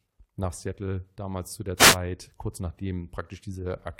nach Seattle damals zu der Zeit, kurz nachdem praktisch diese